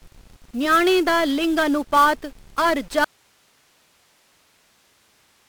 ञयानें दा लिंगानुपात हर ज्हार कुड़ियां